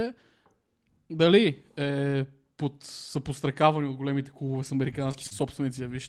дали е под, са пострекавани от големите клубове с американски собственици, да вижте